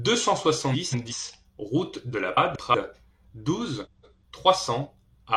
deux cent soixante-dix route de la Prade, douze, trois cents